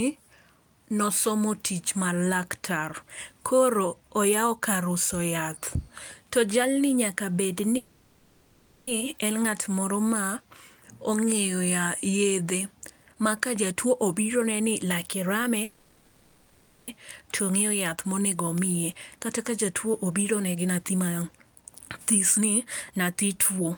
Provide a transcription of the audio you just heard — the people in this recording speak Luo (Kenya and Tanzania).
nosomo tich mar laktar, koro oyawo kar uso yath. To jalni nyaka bed ni ng'at moro ma ong'eyo ya yedhe ma ka jatuo obiro ne ni lake rame to ong'eyo yath monego omiye. Kata ka jatuo obiro ne gi nathi ma this ni nathi tuo,